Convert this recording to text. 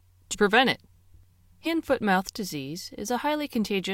to prevent it? Hand foot mouth disease is a highly contagious